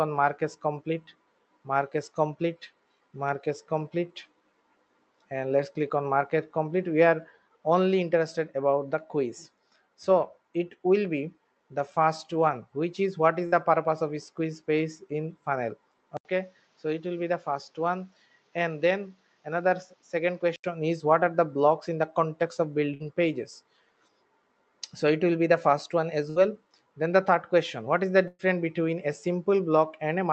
on mark as complete mark as complete mark as complete and let's click on mark as complete we are only interested about the quiz so it will be the first one which is what is the purpose of squeeze page in funnel okay so it will be the first one and then another second question is what are the blocks in the context of building pages so it will be the first one as well then the third question what is the difference between a simple block and a